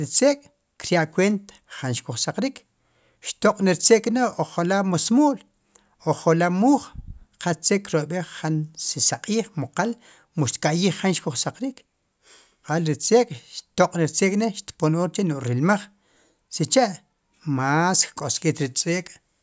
k'ritzeek' kir ya' kuent jan xkuj saqrik xtoq' niri tzeek' ojala musmu'l ojala' muuj qa tzeek' kiroyb'ej jan si saq'iij mu qal mu xtka'yij jan xkujsaqrik qa ri tzeek' xtoq' ri tzeek' ne xtpon or chre' nu'j rilmaj sicha mas kk'osk'it ri tzeek'